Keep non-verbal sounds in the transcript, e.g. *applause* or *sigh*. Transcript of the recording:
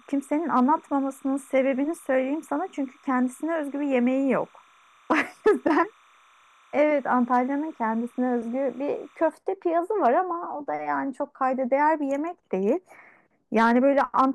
kimsenin anlatmamasının sebebini söyleyeyim sana çünkü kendisine özgü bir yemeği yok. *laughs* O yüzden evet Antalya'nın kendisine özgü bir köfte piyazı var ama o da yani çok kayda değer bir yemek değil. Yani böyle